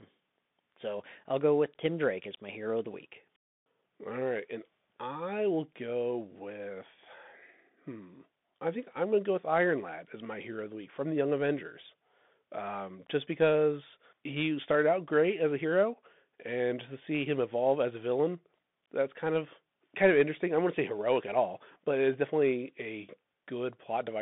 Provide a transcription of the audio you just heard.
So I'll go with Tim Drake as my hero of the week. All right, and I will go with. Hmm. I think I'm going to go with Iron Lad as my hero of the week from the Young Avengers. Um, just because he started out great as a hero and just to see him evolve as a villain, that's kind of kind of interesting. I wouldn't say heroic at all, but it is definitely a good plot device